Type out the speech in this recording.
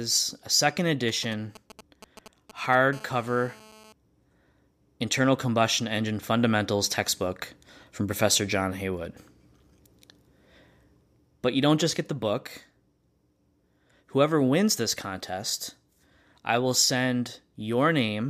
is a second edition hardcover internal combustion engine fundamentals textbook from Professor John Heywood. But you don't just get the book. Whoever wins this contest, I will send your name